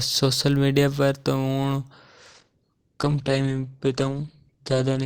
न्यूज़ भी